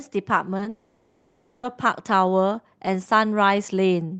Department Park Tower and Sunrise Lane